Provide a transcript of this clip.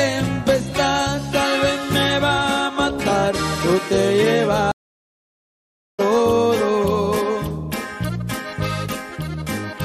tempestad, tal vez me va a matar, tú te llevaste todo.